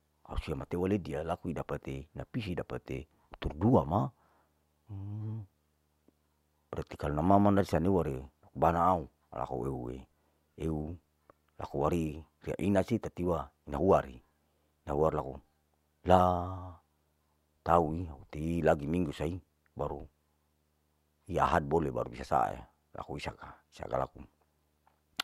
musia matei wadia laku udapate pisie dapate huturdua ma, berarti kalu mama na saneware banau aku uleue, uleu aku warii sia ina siu tatiwa ina huari, au uar laku laha itaue tei lagi minggu sai baru iahad bole baru bisae aku isaka isaka